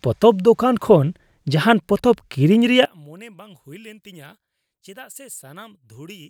ᱯᱚᱛᱚᱵ ᱫᱳᱠᱟᱱ ᱠᱷᱚᱱ ᱡᱟᱦᱟᱱ ᱯᱚᱛᱚᱵ ᱠᱤᱨᱤᱧ ᱨᱮᱭᱟᱜ ᱢᱚᱱᱮ ᱵᱟᱝ ᱦᱩᱭ ᱞᱮᱱ ᱛᱤᱧᱟᱹ ᱪᱮᱫᱟᱜ ᱥᱮ ᱥᱟᱱᱟᱢ ᱫᱷᱩᱲᱤ